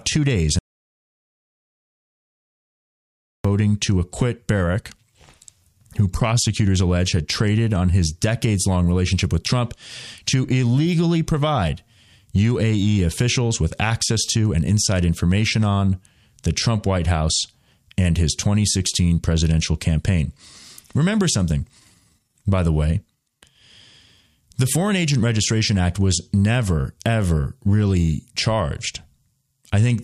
two days voting to acquit Barrack, who prosecutors allege had traded on his decades long relationship with Trump to illegally provide UAE officials with access to and inside information on the Trump White House and his 2016 presidential campaign. Remember something, by the way, the Foreign Agent Registration Act was never, ever really charged. I think